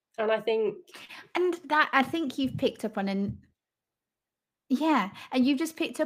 and i think and that i think you've picked up on an yeah and you've just picked